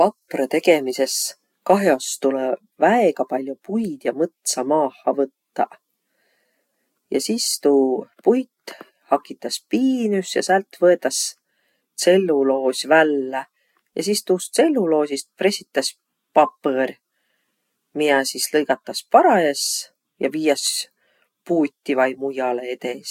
Paprõ tegemises kah'os tulõ väega pall'o puid ja mõtsa maaha võttaq. Ja sis tuu puit hakitas piinüs ja säält võetas tselluloos vällä. Ja sis tuust tselluloosist pressitäs papõr, miä sis lõigatas parajas ja viiäs puuti vai mujjalõ edesi.